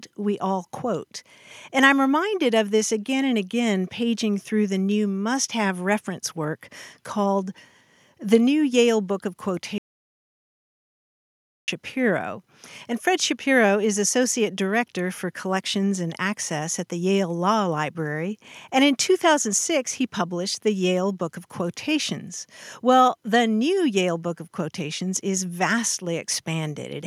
we all quote. And I'm reminded of this again and again, paging through the new must have reference work called the new Yale Book of Quotations, Shapiro, and Fred Shapiro is Associate Director for Collections and Access at the Yale Law Library. And in 2006, he published the Yale Book of Quotations. Well, the new Yale Book of Quotations is vastly expanded. It